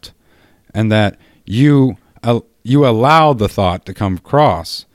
and that you uh, you allow the thought to come across,